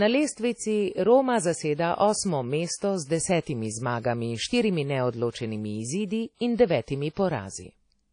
lestvici Roma zaseda osmo mesto z desetimi zmagami, štirimi neodločenimi izidi in devetimi porazi.